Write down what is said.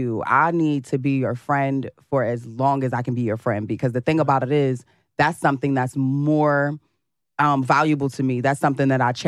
you. I need to be your friend for as long as I can be your friend because the thing about it is that's something that's more um, valuable to me. That's something that I